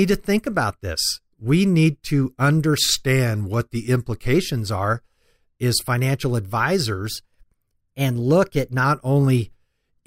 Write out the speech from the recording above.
need to think about this. We need to understand what the implications are as financial advisors and look at not only